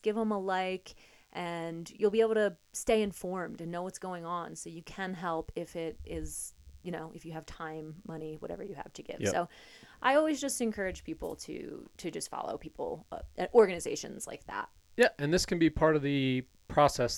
give them a like and you'll be able to stay informed and know what's going on so you can help if it is you know if you have time money whatever you have to give yep. so i always just encourage people to to just follow people uh, organizations like that yeah and this can be part of the process